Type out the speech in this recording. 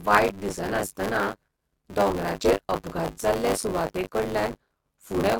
वायट दिसनासतना दोंगराचेर अपघात जाल्ले सुवातेकडल्यान फुडें